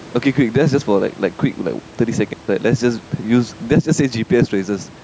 okay quick let's just for like like quick like thirty seconds right let's just use let's just say g_p_s raises